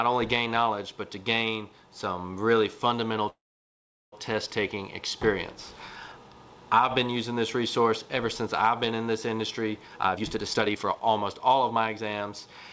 only gain knowledge but to gain some really fundamental test taking experience. I've been using this resource ever since I've been in this industry. I've used it to study for almost all of my exams